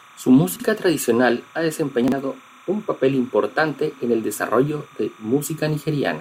Su música tradicional ha desempeñado un papel importante en el desarrollo de música nigeriana.